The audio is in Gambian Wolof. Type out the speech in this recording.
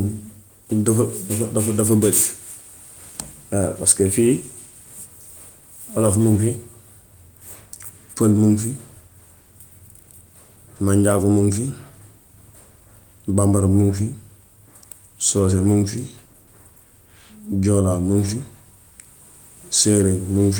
moom dafa dafa dafa bëri paska fii olof muŋ fi, pël muŋ fi, mànjaako miŋ fi, bàmbara mooŋ fi, soose mooŋ fi, joolaa mooŋ fi, séeréer mooŋ fi,